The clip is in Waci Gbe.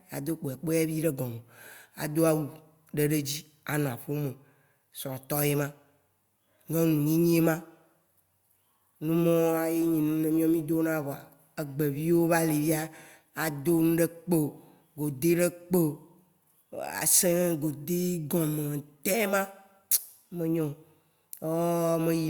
Ado kpoyè kpoyèvi ɖo gɔme ada awu ɖé dadzi anɔ aƒémé. Srɔ̃ ɖétɔ yé ma. Nyɔnu nyinyi yé ma. Numa woa, yé nyé nu mía mí dona voa egbé viwo va lé via, ado ŋ'ɖé kpɔ, godé ɖé kpo, asĩ godé gɔmè tè ma, me nyɔ̃. Woa me